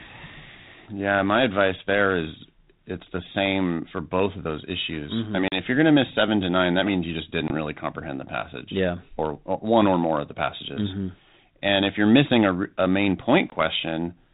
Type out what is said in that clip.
Hmm. Yeah, my advice there is it's the same for both of those issues. Mm-hmm. I mean, if you're going to miss seven to nine, that means you just didn't really comprehend the passage, yeah, or, or one or more of the passages. Mm-hmm. And if you're missing a, a main point question,